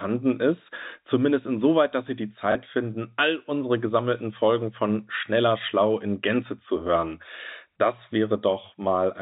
vorhanden ist. Zumindest insoweit, dass sie die Zeit finden, all unsere gesammelten Folgen von Schneller Schlau in Gänze zu hören. Das wäre doch mal